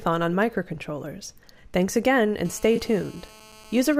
on microcontrollers. Thanks again, and stay tuned. Use a